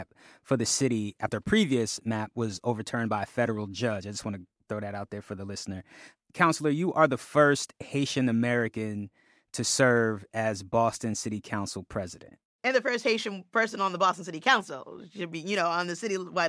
for the city after a previous map was overturned by a federal judge. I just want to throw that out there for the listener. Counselor, you are the first Haitian American to serve as Boston City Council president and the first Haitian person on the Boston City Council should be, you know, on the citywide